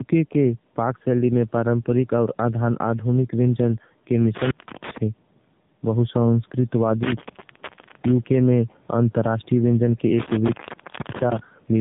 यूके के पाक सेली में परमपरिक और आधान आधुनिक विन्जन के मिशन छे। बहु संस्कृत वादी यूके में अंतरास्टी विन्जन के